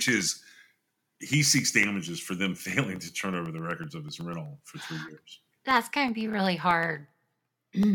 is he seeks damages for them failing to turn over the records of his rental for three years. That's going to be really hard